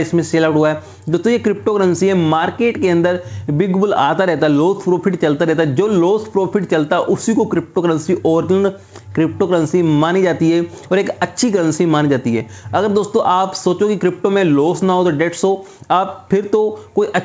price में sell out हुआ है दोस्तों ये क्रिप्टो करेंसी है मार्केट के अंदर बिग बुल आता रहता है लॉस प्रॉफिट चलता रहता है जो लॉस प्रॉफिट चलता है उसी को cryptocurrency original cryptocurrency मानी जाती है और एक अच्छी करेंसी मानी जाती है अगर दोस्तों आप सोचो कि क्रिप्टो में लॉस ना हो तो डेट्स हो आप फिर तो कोई